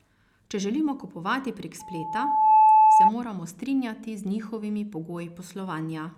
Če želimo kupovati prek spleta, se moramo strinjati z njihovimi pogoji poslovanja.